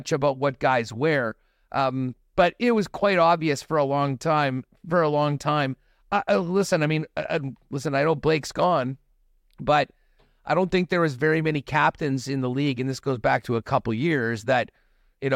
about what guys wear. Um, but it was quite obvious for a long time. For a long time, I, I, listen. I mean, I, listen. I know Blake's gone, but I don't think there was very many captains in the league, and this goes back to a couple years that you